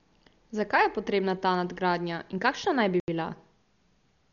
Zakaj je potrebna ta nadgradnja in kakšna naj bi bila?